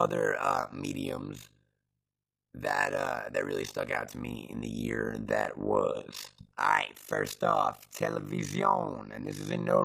other uh, mediums that uh, that really stuck out to me in the year that was. All right, first off, television, and this is in no